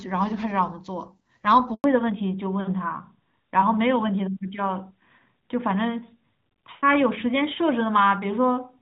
就然后就开始让我们做，然后不会的问题就问他，然后没有问题的话就要就反正他有时间设置的嘛，比如说